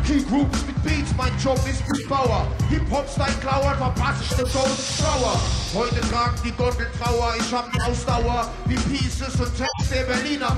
Key Groups mit Beats, mein Job ist Beat Bauer. hip hops dein Klauer, verpasse ich ne Todesschauer. Heute tragen die Gondel Trauer, ich hab mehr Ausdauer. Wie Pieces und Tags der Berliner